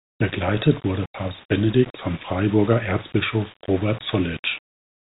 Begleitet wurde Papst Benedikt vom Freiburger Erzbischof Robert Zollitsch.